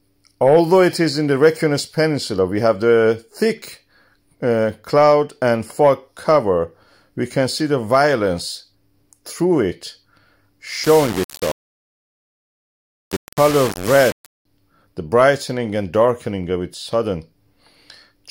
Although it is in the Reykjanes Peninsula, we have the thick uh, cloud and fog cover. We can see the violence through it showing itself. The color red, the brightening and darkening of its sudden